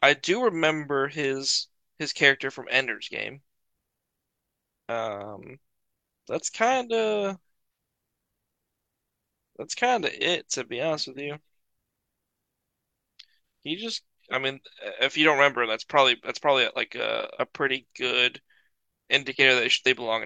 I do remember his his character from Ender's Game. Um, that's kind of That's kind of it, to be honest with you. He just, I mean, if you don't remember, that's probably that's probably like a, a pretty good indicator that they, should, they belong